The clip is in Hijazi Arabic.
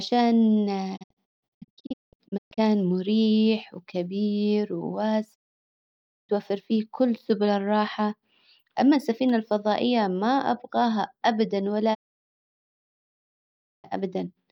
عشان اكيد مكان مريح وكبير وواسع متوفر فيه كل سبل الراحة اما السفينة الفضائية ما ابغاها ابدا ولا ابدا